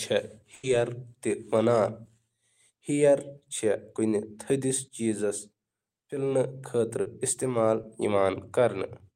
چُھ ہیر